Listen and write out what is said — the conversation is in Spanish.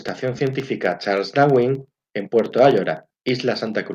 Estación Científica Charles Darwin en Puerto Ayora, Isla Santa Cruz.